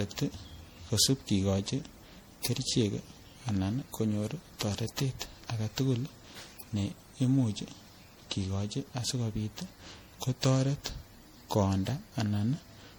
toreti kosip kigochi kerichek anan konyor toretet agetugul ne imuch kigochi asikopit kotoret koonda anan